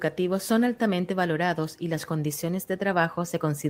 educativos son altamente valorados y las condiciones de trabajo se